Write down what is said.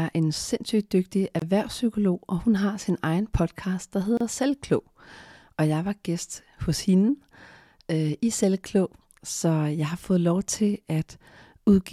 en sindssygt dygtig erhvervspsykolog, og hun har sin egen podcast, der hedder Selvklog. Og jeg var gæst hos hende øh, i Selvklog, så jeg har fået lov til at udgive